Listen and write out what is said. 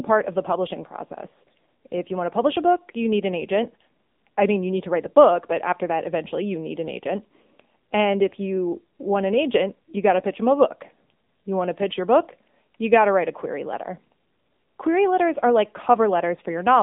part of the publishing process. If you want to publish a book, you need an agent. I mean, you need to write the book, but after that, eventually, you need an agent. And if you want an agent, you got to pitch them a book. You want to pitch your book, you got to write a query letter. Query letters are like cover letters for your